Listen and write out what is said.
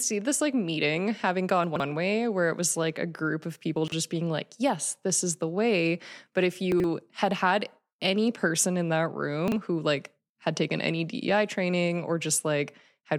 see this like meeting having gone one way where it was like a group of people just being like, yes, this is the way. But if you had had any person in that room who like had taken any DEI training or just like had